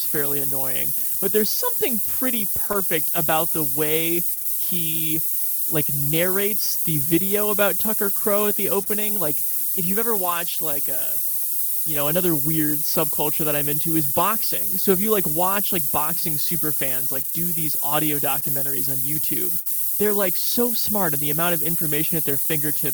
fairly annoying, but there's something pretty perfect about the way he like narrates the video about Tucker Crowe at the opening. Like if you've ever watched like a uh, you know, another weird subculture that I'm into is boxing. So if you like watch like boxing super fans like do these audio documentaries on YouTube, they're like so smart and the amount of information at their fingertips